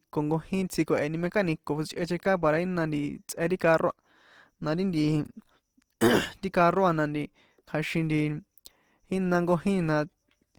nkojín tsjíko̱heni mécani̱ko tsjichꞌe checar para jina itsꞌe ri carro na ri nti jjj ti carro a na nti kja̱xin nti jína nkojíni na